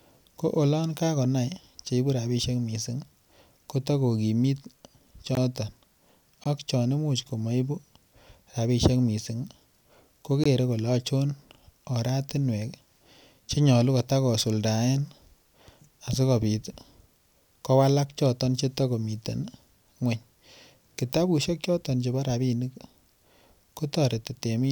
ko oloon kakonai Che ibu rabisiek mising ko tako kokimit choton ak chon Imuch komaibu rabisiek mising kogere kole achon oratinwek Che nyolu kotakusuldaen asikobit kowalak choton Che tako miten ngwony kitabusiek choton Chebo rabisiek ko toreti temindet